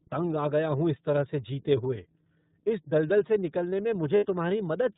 तंग आ गया हूँ इस तरह से जीते हुए! इस दलदल से निकलने में मुझे तुम्हारी मदद